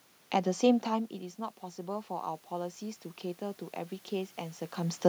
at the same time IT is not possible for our policies to cater to every case and circumstance